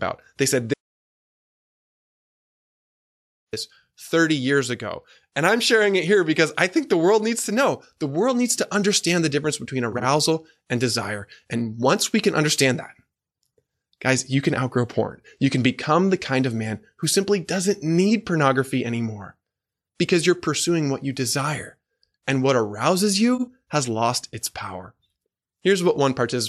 about. They said, This this 30 years ago. And I'm sharing it here because I think the world needs to know. The world needs to understand the difference between arousal and desire. And once we can understand that, guys, you can outgrow porn. You can become the kind of man who simply doesn't need pornography anymore because you're pursuing what you desire. And what arouses you has lost its power. Here's what one participant